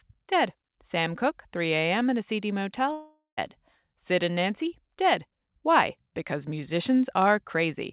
dead. Sam Cooke, 3 a.m. in a seedy motel, dead. Sid and Nancy, dead. Why? Because musicians are crazy.